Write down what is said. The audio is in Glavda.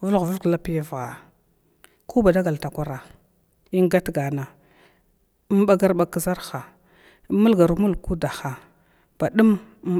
vulwha vulg klapavuha koba dagal ta kwara in gatgama inagar bag kʒarha, in mulgarumulg kudaha badum